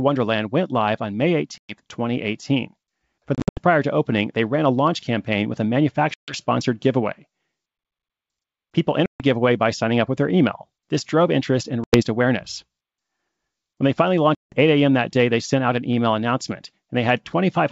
Wonderland went live on May 18, 2018. For the month prior to opening, they ran a launch campaign with a manufacturer sponsored giveaway. People entered giveaway by signing up with their email. This drove interest and raised awareness. When they finally launched 8 a.m. that day, they sent out an email announcement, and they had